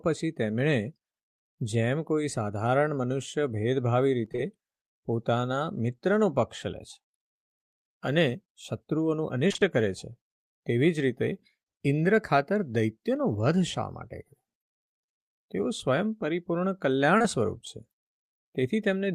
પછી તેમણે જેમ કોઈ સાધારણ મનુષ્ય ભેદભાવી રીતે પોતાના મિત્રનો પક્ષ લે છે અને શત્રુઓનું અનિષ્ટ કરે છે તેવી જ રીતે ઇન્દ્ર ખાતર દૈત્યનો વધ શા માટે કરે તેઓ સ્વયં પરિપૂર્ણ કલ્યાણ સ્વરૂપ છે તેથી તેમને